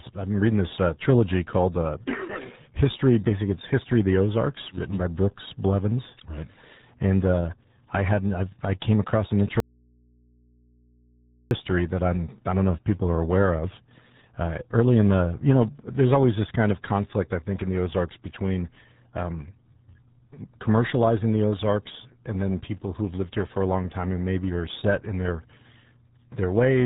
I've been reading this trilogy called History. Basically, it's History of the Ozarks, mm-hmm. written by Brooks Blevins. Right. And I had I I came across an interesting history that I'm I don't know if people are aware of. Uh, early in the you know, there's always this kind of conflict I think in the Ozarks between um, commercializing the Ozarks and then people who've lived here for a long time and maybe are set in their their ways